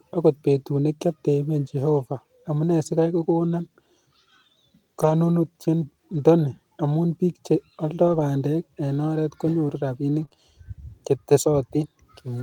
ogot betut nekioteben Johova, amune sikai kokonon konunotiondoni, amun bik che oldo bandek en oret konyoru rabinik chetesotin,"kimwa